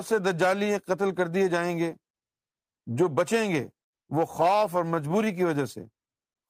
سے دجالی قتل کر دیے جائیں گے جو بچیں گے وہ خوف اور مجبوری کی وجہ سے